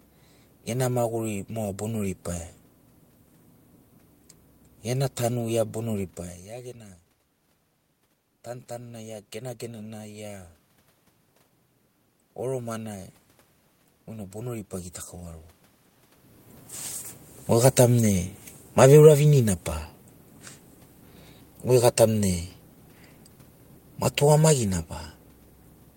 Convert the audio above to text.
gena maguri moga bono ribaia gena tanu gia bono. ribaia gia gena tanutanunai gia genagenanai gia oromana goina bono riba gitakaua rogo. Goi gatamu ne ma veuravinina ba goi gatamu ne ma tugamagina ba.